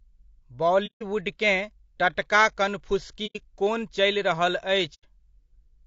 बॉलीवुडकेँ टटका कनफुसकी कोन चलि रहल अछि?